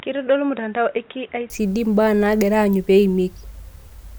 Ketodolu mtandao e KICD mbaa naagira anyu peeimieki